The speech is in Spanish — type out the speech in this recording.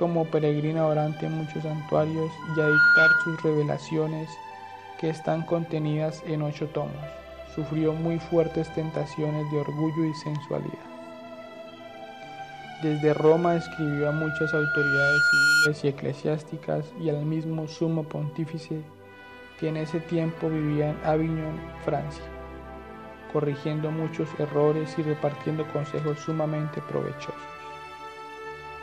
como peregrina orante muchos santuarios y a dictar sus revelaciones que están contenidas en ocho tomos. Sufrió muy fuertes tentaciones de orgullo y sensualidad. Desde Roma escribió a muchas autoridades civiles y eclesiásticas y al mismo sumo pontífice que en ese tiempo vivía en Avignon, Francia, corrigiendo muchos errores y repartiendo consejos sumamente provechosos.